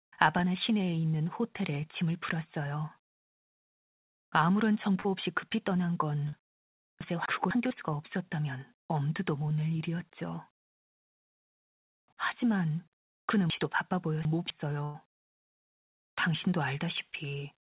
아바나 시내에 있는 호텔에 짐을 풀었어요. 아무런 정보 없이 급히 떠난 건 그곳에 황 교수가 없었다면 엄두도 못 낼 일이었죠. 하지만 그는 몹시도 바빠 보였어요. 당신도 알다시피